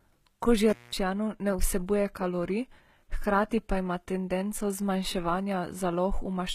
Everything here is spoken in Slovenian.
Kot že rečeno ne vsebuje kalorij, hkrati pa ima tendenco zmanjševanja zalog v